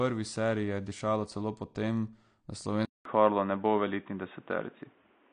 prvi seriji je dišalo celo po tem, da slovenskih orlov ne bo v elitni deseterici.